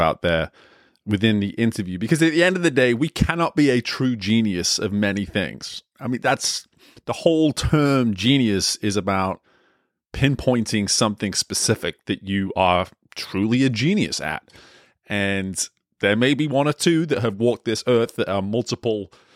about there within the interview. Because at the end of the day, we cannot be a true genius of many things. I mean, that's the whole term genius is about pinpointing something specific that you are truly a genius at. And there may be one or two that have walked this earth that are multiple